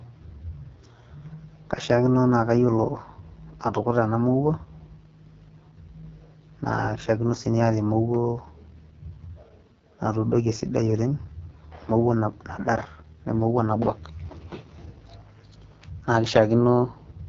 kaishaakino naa kayiolo atukuta ena mowuo, naa kishaakino sii niata emowuo natuudoki oleng',emowuo nadar, emowuo nabuak, naa kishaakino